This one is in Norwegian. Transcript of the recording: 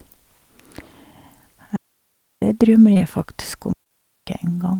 Det drømmer jeg faktisk om en gang.